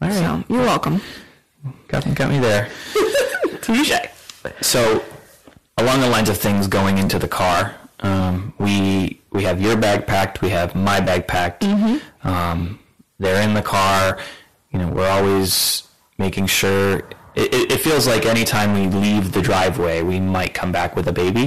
All right. So you're welcome. Got got me there. Touche. So, along the lines of things going into the car, um, we we have your bag packed. We have my bag packed. Mm-hmm. Um, they're in the car. You know, we're always making sure. It, it, it, feels like anytime we leave the driveway, we might come back with a baby.